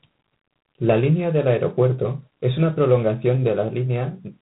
La línea del aeropuerto es una prolongación de la línea